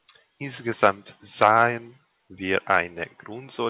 Insgesamt sahen wir eine grundsolide